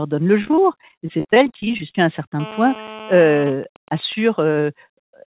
donnent le jour, et c'est elles qui, jusqu'à un certain point, euh, assurent